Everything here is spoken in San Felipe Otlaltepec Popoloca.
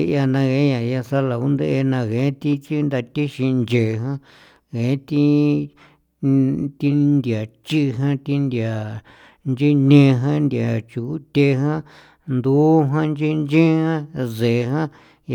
na ngeeña yaasala gunde'e na ngee thi chi nda thexin nche jan ngee thi thi ndethia chjii jan thia nchenia jan nthia chuthe jan ndojan nchinchian tsee jan